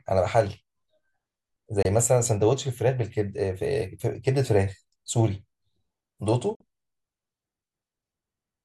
انا بحل زي مثلا سندوتش الفراخ بالكبد آه، في- في- كبده فراخ سوري دوتو